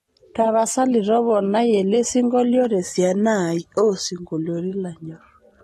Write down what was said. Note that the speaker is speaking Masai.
tapasali toponai elesingolio tesiana ai oosingoliotin lanyor